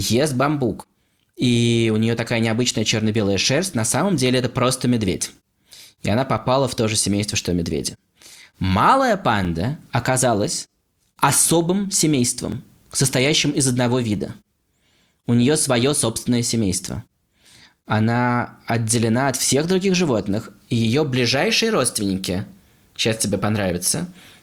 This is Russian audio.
ест бамбук, и у нее такая необычная черно-белая шерсть, на самом деле это просто медведь. И она попала в то же семейство, что и медведи. Малая панда оказалась особым семейством, состоящим из одного вида. У нее свое собственное семейство. Она отделена от всех других животных, и ее ближайшие родственники, сейчас тебе понравится,